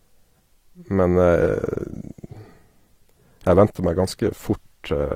Men jeg vente meg ganske fort